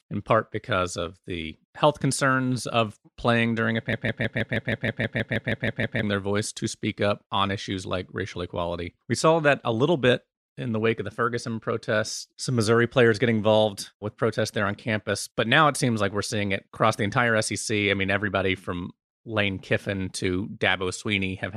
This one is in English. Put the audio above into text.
in part because of the health concerns of playing during a their voice to speak up on issues like racial equality. We saw that a little bit in the wake of the Ferguson protests, some Missouri players get involved with protests there on campus. But now it seems like we're seeing it across the entire SEC. I mean, everybody from Lane Kiffin to Dabo Swinney have